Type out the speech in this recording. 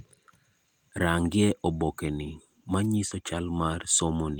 Rangie obokeni, manyiso chal mar somoni.